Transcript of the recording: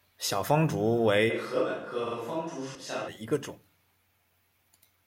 小方竹为禾本科方竹属下的一个种。